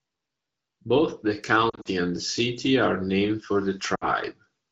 Both the county and city are named for the tribe.